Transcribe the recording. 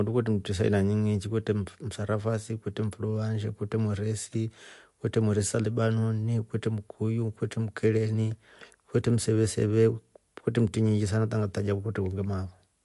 kwetre mti sa aina nyiinji kwetre msarafasi. kwetre mfuruvanje. kwetre mweresi. kwetre weresi sa lebanoni. kwetre mkuyu. kwetre mkereni. kwetre mseve seve. kwetre mti nyiingi sana hata ngataja ngwete ngemaafo.